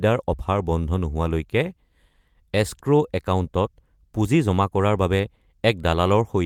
নিবিদাৰ offer বন্ধ নোহোৱালৈকে escrow একাউণ্টত পুঁজি জমা কৰাৰ বাবে এক দালালৰ